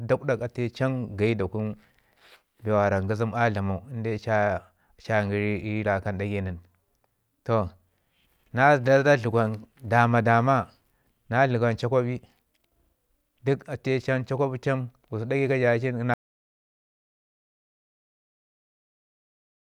dakwdak gu a ci ke gayi da kunu bee wara ngizim a dlamau in de a ci aya a ci ayan gəri rakan dagai nin. Toh na zada dləgwan dama- dama na dləgwan caƙwaɓi atuye cham caƙwaɓi cham gusku dagai men ka jaya cin na